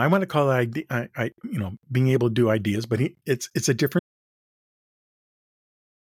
I want to call it I, I, you know, being able to do ideas, but it's it's a different they're